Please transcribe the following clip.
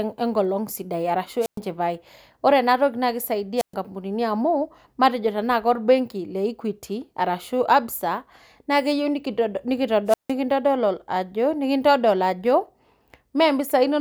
enkolong sidai ashuu enchai. Ore ena toki naa kisaidia nkampunini amuu matejo tenaa korbenki le equity ashuu le Absa naa kitodol ajo mee mpisai inono